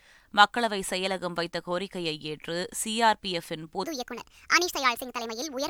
மக்களவை செயலகம் வைத்த கோரிக்கையை ஏற்று சிஆர்பிஎஃப்பின் பொது இயக்குநர் அனீஷ் தயாள் சிங் தலைமையில்